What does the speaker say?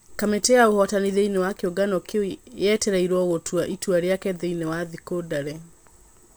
Kamĩtĩ ya ũhotani thĩini wa kiũngano kĩu yetereirwo gũtua itua rĩake thĩini wa thikũ ndare.